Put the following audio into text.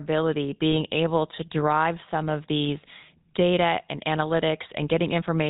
being able to drive some of these data and analytics and getting information